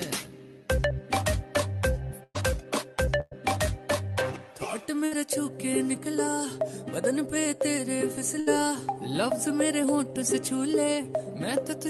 मेरे छूके निकला बदन पे तेरे फिसला लफ्ज मेरे होंठ से छूले मैं तो